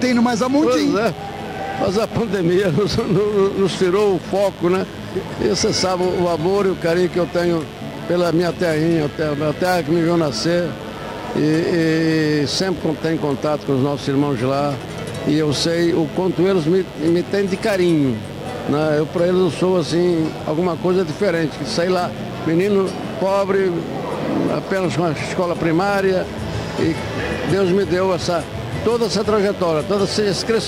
tem mais a Mundim. Pois é. Mas a pandemia nos, nos tirou o foco, né? E você sabe o amor e o carinho que eu tenho pela minha terrinha, a terra que me viu nascer. E, e sempre tenho contato com os nossos irmãos de lá. E eu sei o quanto eles me, me têm de carinho. Né? Eu para eles eu sou assim, alguma coisa diferente, que sei lá, menino pobre, apenas com a escola primária, e Deus me deu essa, toda essa trajetória, todo esse